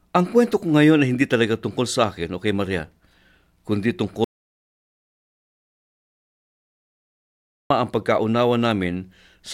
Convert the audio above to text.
Ang kwento ko ngayon ay hindi talaga tungkol sa akin o kay Maria, kundi tungkol ang pagkaunawa namin sa